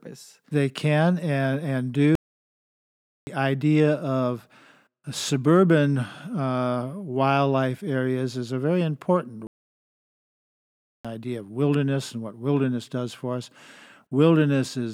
purpose. They can and, and do, idea of suburban uh, wildlife areas is a very important idea of wilderness and what wilderness does for us. Wilderness